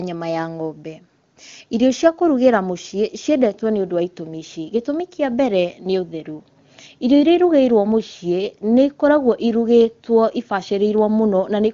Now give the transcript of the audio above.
nyama ya ng'ombe. Irio cia kũrugĩra muciĩ ciendetwo nĩ ũndũ wa itũmi ici: Gĩtũmi kia mbere nĩ ũtheru. Irio iria irugĩirwo mũciĩ, nĩ ikoragwo irugĩtwo na ibacĩrĩirwo mũno na nĩ